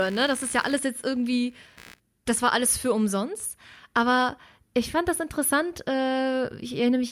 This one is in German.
ne? Das ist ja alles jetzt irgendwie, das war alles für umsonst. Aber ich fand das interessant. Äh, ich erinnere mich